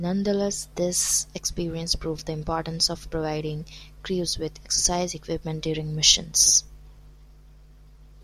Nonetheless, this experience proved the importance of providing crews with exercise equipment during missions.